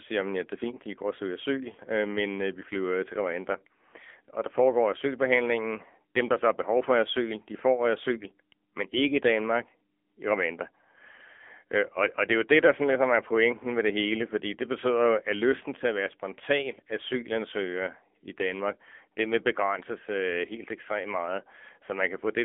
siger man, ja, det er fint, de går og søger asyl, øh, men øh, vi flyver til Rwanda. Og der foregår asylbehandlingen. Dem, der så har behov for asyl, de får asyl, men ikke i Danmark, i Rwanda. Øh, og, og det er jo det, der sådan ligesom er pointen ved det hele, fordi det betyder jo, at lysten til at være spontan asylansøger i Danmark, den vil begrænses øh, helt ekstremt meget. Så man kan få det